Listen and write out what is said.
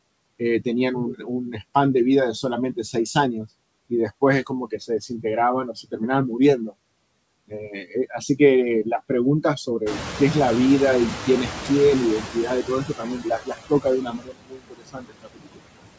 eh, tenían un, un span de vida de solamente seis años y después es como que se desintegraban o se terminaban muriendo. Eh, eh, así que las preguntas sobre qué es la vida y quién es quién, identidad y todo esto también la- las toca de una manera muy interesante esta película.